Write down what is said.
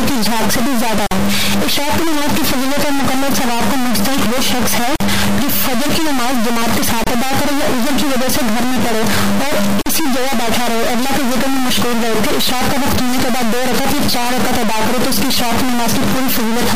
की झाक से भी ज़्यादा हो इशराक की नमाज़ की फजीलत और मुकम्मल सवाब का मुस्तक वो शख्स है जो फजर की नमाज़ जमात के साथ अदा करे या उज़र की वजह से घर में पढ़े और इसी जगह बैठा रहे और अल्लाह के जिक्र में मशगूल रहे फिर इशराक का वक्त होने के बाद दो रकत या चार रकत अदा करे तो उसकी इशराक की नमाज़ की पूरी फजीलत